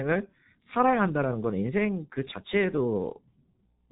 인생을 살아야 한다라는 건 인생 그 자체에도